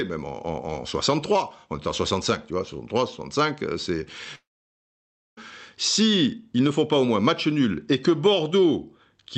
même en, en, en 63, en 65, tu vois, 63, 65, euh, c'est, Si ils ne font pas au moins match nul et que Bordeaux,